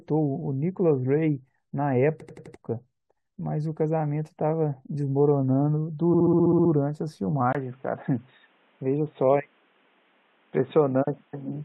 o Nicholas Ray, na época, mas o casamento estava desmoronando durante as filmagens, cara. Veja só, impressionante.